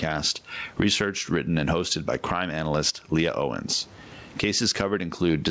podcast researched, written, and hosted by crime analyst Leah Owens. Cases covered include